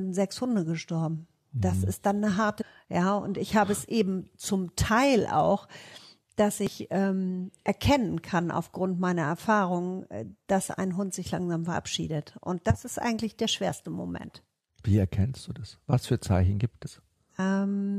sechs Hunde gestorben. Das mhm. ist dann eine harte ja, und ich habe es eben zum Teil auch, dass ich ähm, erkennen kann aufgrund meiner Erfahrungen, äh, dass ein Hund sich langsam verabschiedet. Und das ist eigentlich der schwerste Moment. Wie erkennst du das? Was für Zeichen gibt es? Ähm,